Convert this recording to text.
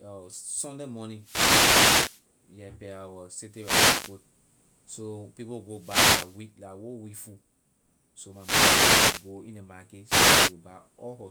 sunday morning yeah like our city robertsport so people go buy la week la whole week food so my mother can always go in ley market sometime she will buy all her